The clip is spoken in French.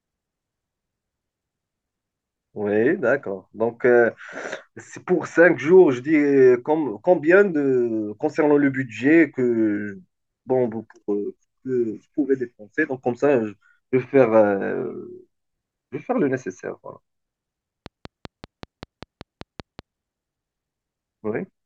oui, d'accord. Donc, euh, c'est pour cinq jours, je dis, euh, com- combien de, concernant le budget que, bon, vous, pour- euh, que vous pouvez dépenser. Donc, comme ça, je, je vais faire, euh, je vais faire le nécessaire. Voilà. Oui,